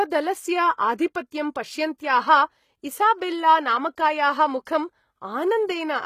स्वदलस्य आधिपत्यं पश्यन्त्याः इसाबेल्ला नामकायाः मुखम् आनन्देन